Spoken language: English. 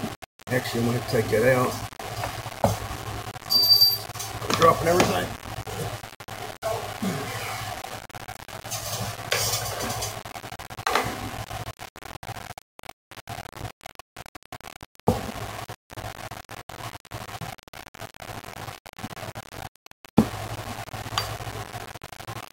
Actually, I'm going to take that out. I'm dropping everything.